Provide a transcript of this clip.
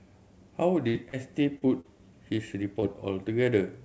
how would did S T put his report altogether